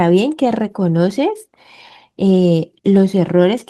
bien que reconoces eh, los errores